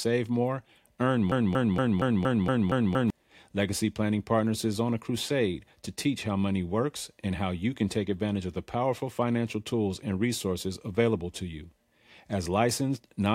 save more, earn more, Legacy Planning Partners is on a crusade to teach how money works and how you can take advantage of the powerful financial tools and resources available to you. As licensed, non